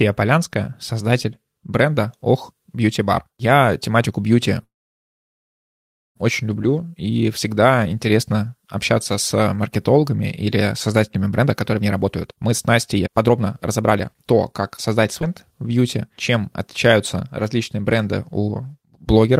Полянская, создатель бренда «Ох, Бьюти Бар». Я тематику бьюти очень люблю, и всегда интересно общаться с маркетологами или создателями бренда, которые в ней работают. Мы с Настей подробно разобрали то, как создать свой бренд в бьюти, чем отличаются различные бренды у блогеров,